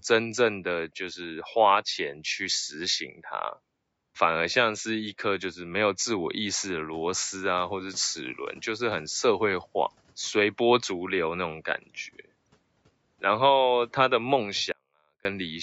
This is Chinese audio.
真正的就是花钱去实行它，反而像是一颗就是没有自我意识的螺丝啊，或者齿轮，就是很社会化、随波逐流那种感觉。然后他的梦想跟理